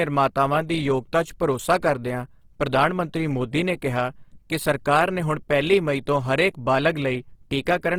ਨਿਰਮਾਤਾਵਾਂ ਦੀ ਯੋਗਤਾ 'ਚ ਭਰੋਸਾ ਕਰਦਿਆਂ ਪ੍ਰਧਾਨ ਮੰਤਰੀ ਮੋਦੀ ਨੇ ਕਿਹਾ ਕਿ ਸਰਕਾਰ ਨੇ ਹੁਣ ਪਹਿਲੀ ਮਈ ਤੋਂ ਹਰੇਕ ਬਾਲਗ਼ ਲਈ ਟੀਕਾਕਰਣ